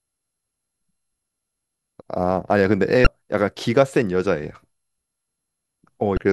아 아니야 근데 애가 약간 기가 센 여자애야. 어,